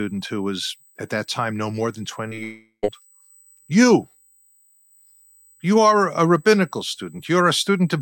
student who was at that time no more than 20 years old. You, you are a rabbinical student, you're a student of